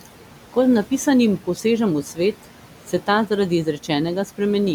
Ko z napisanim posežem v svet, se ta zaradi izrečenega spremeni.